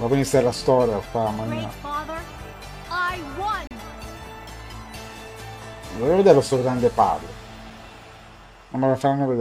protagonista della storia qua, mamma mia. vorrei vedere suo grande padre. Non me lo faranno